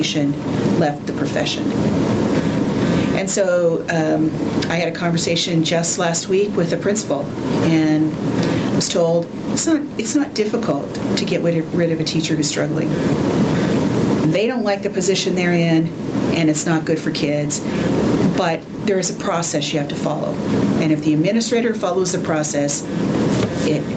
left the profession. And so um, I had a conversation just last week with a principal, and was told it's not it's not difficult to get rid of a teacher who's struggling they don't like the position they're in and it's not good for kids, but there is a process you have to follow. And if the administrator follows the process, it